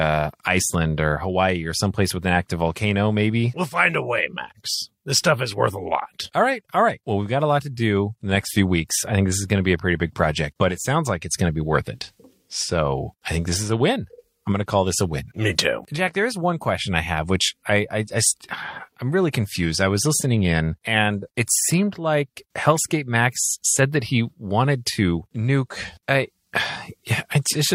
uh, Iceland or Hawaii or someplace with an active volcano, maybe. We'll find a way, Max. This stuff is worth a lot. All right. All right. Well, we've got a lot to do in the next few weeks. I think this is going to be a pretty big project, but it sounds like it's going to be worth it. So I think this is a win. I'm going to call this a win. Me too. Jack, there is one question I have, which I, I, I am really confused. I was listening in and it seemed like Hellscape Max said that he wanted to nuke. I, it's, it's